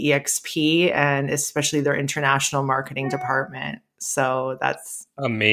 EXP and especially their international marketing department. So that's